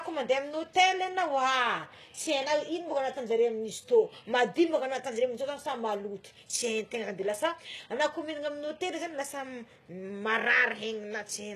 anakoa mandeha amign'ny hôtely anao a tsy aignao ino ko raha ataonjareo amign'izy tony madio natajareo azo sa maloto tsy haintegna tegna de lasa alako mihinana amign'ny hôtely zagny lasa marary egnina tsy